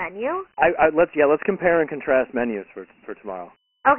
menu? I, I let's yeah, let's compare and contrast menus for for tomorrow.